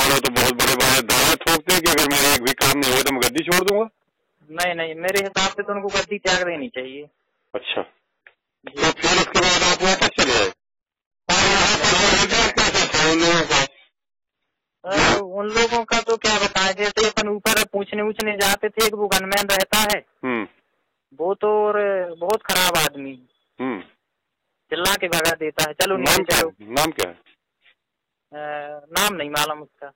और वो तो बहुत बड़े बड़े दावे ठोकते हैं कि अगर मेरे एक भी काम नहीं होगा तो मैं गद्दी छोड़ दूंगा नहीं नहीं मेरे हिसाब से तो उनको गद्दी त्याग देनी चाहिए अच्छा तो फिर इसके बाद आप वापस चले आए और हाँ वहाँ का बिहेवियर कैसा था वो लोगों का जो उन लोगों का तो क्या बताएं जैसे अपन ऊपर पूछने उछने जाते थे एक वो गनमैन रहता है हम्म। वो तो और बहुत खराब आदमी हम्म। चिल्ला के भगा देता है चलो नाम क्या नाम क्या है आ, नाम नहीं मालूम उसका